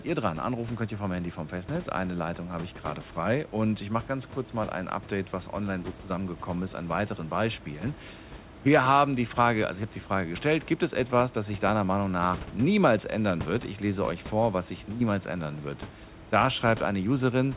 ihr dran. Anrufen könnt ihr vom Handy vom Festnetz. Eine Leitung habe ich gerade frei. Und ich mache ganz kurz mal ein Update, was online so zusammengekommen ist, an weiteren Beispielen. Wir haben die Frage, also ich habe die Frage gestellt, gibt es etwas, das sich deiner Meinung nach niemals ändern wird? Ich lese euch vor, was sich niemals ändern wird. Da schreibt eine Userin,